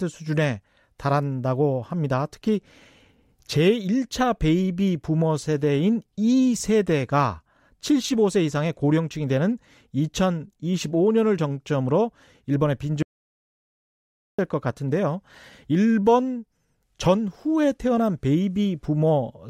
수준에 달한다고 합니다. 특히 제1차 베이비 부모 세대인 2세대가 75세 이상의 고령층이 되는 2025년을 정점으로 일본의 빈집 것 같은데요. 일본 전후에 태어난 베이비 부모